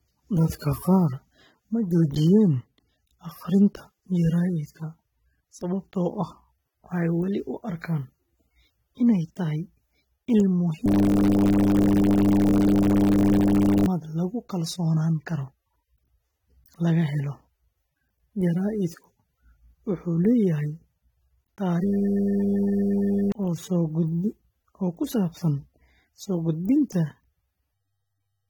Dadka qaar ma joojiyeen akhrinta jaraa’idka sababtoo ah waxay weli u arkaan inay tahay il muhiim macluumaad lagu kalsoonaan karo. Jaraa’idku wuxuu leeyahay taariikh oo soo gudbinta